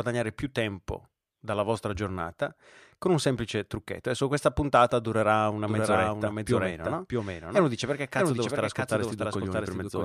guadagnare più tempo dalla vostra giornata con un semplice trucchetto. Adesso questa puntata durerà una mezz'oretta, più o meno, no? E uno dice perché cazzo devo stare a ascoltare questi due coglioni per mezz'ora?